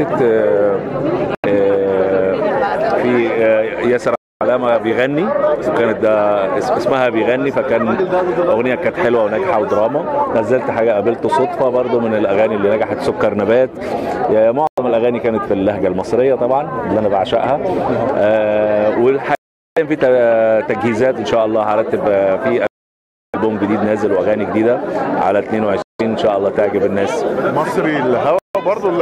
آآ آه، آآ آه، في آه، ياسر علامه بيغني ده اسمها بيغني فكان اغنيه كانت حلوه وناجحه ودراما نزلت حاجه قابلته صدفه برضو من الاغاني اللي نجحت سكر نبات معظم الاغاني كانت في اللهجه المصريه طبعا اللي انا بعشقها آه وحاليا في تجهيزات ان شاء الله هرتب آه، في البوم جديد نازل واغاني جديده على 22 ان شاء الله تعجب الناس مصري الهوا برضو